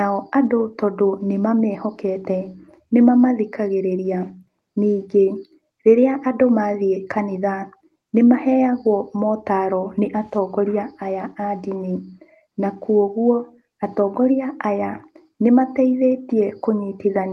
nao andũ tondũ nĩmamehokete, nĩmamathikagĩrĩria. Ningĩ, rĩrĩa andũ mathiĩ kanitha, nĩmaheagwo motaro nĩ atongoria aya a ndini, na kuoguo atongoria aya nĩmateithĩtie kũnyitithania